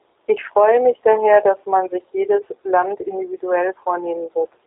Ich freue mich daher, dass man sich jedes Land individuell vornehmen wird.